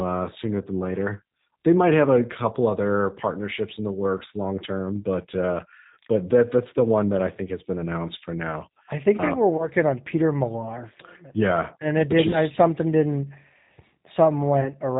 uh, sooner than later. They might have a couple other partnerships in the works long term, but uh, but that that's the one that I think has been announced for now. I think they um, were working on Peter Millar. Yeah, and it didn't. Is... I something didn't. Something went awry